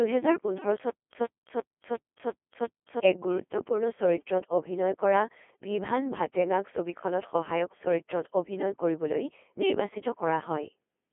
দুহেজাৰ পোন্ধৰ চনৰ এক গুৰুত্বপূৰ্ণ চৰিত্ৰত অভিনয় কৰা ভিভান ভাটেনাক ছবিখনত সহায়ক চৰিত্ৰত অভিনয় কৰিবলৈ নিৰ্বাচিত কৰা হয়।